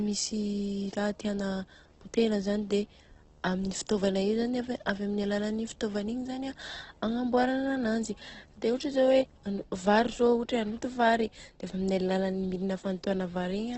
misy raha tiana potehina zany dia amin'ny fitaovana io zany avy amin'ny alalan'ny fitaovana igny zany an agnamboarana. Dia ohatra zô hoe vary zô hoe ohatra zô hoe hanoto vary, dia avy amin'ny alalan'ny milina fagnotôna vary